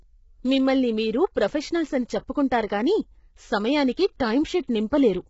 మిమ్మల్ని మీరు ప్రొఫెషనల్స్ అని చెప్పుకుంటారు కానీ సమయానికి టైమ్షీట్ నింపలేరు.